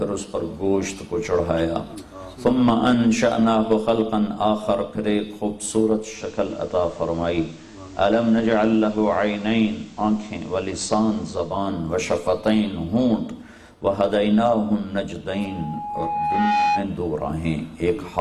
پھر اس پر گوشت کو چڑھایا ثم انشأناه خلقا آخر پھر ایک خوبصورت شکل عطا فرمائی علم نجعل له عینین آنکھیں و لسان زبان و شفتین ہونٹ و حدئین اور دنیا میں دو راہیں ایک